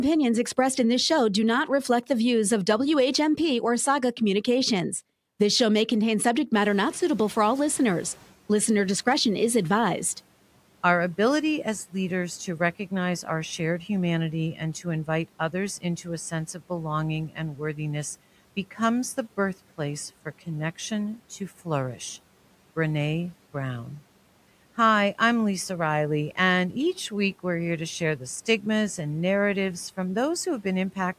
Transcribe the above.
opinions expressed in this show do not reflect the views of WHMP or Saga Communications. This show may contain subject matter not suitable for all listeners. Listener discretion is advised. Our ability as leaders to recognize our shared humanity and to invite others into a sense of belonging and worthiness becomes the birthplace for connection to flourish. Brene Brown. Hi, I'm Lisa Riley, and each week we're here to share the stigmas and narratives from those who have been impacted